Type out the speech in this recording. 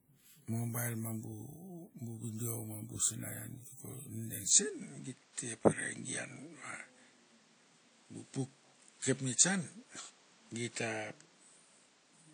mobile ma bu bu video ma bu sana ian git ko deng sen, git te pere gi an va bu puk kapnets an git ta,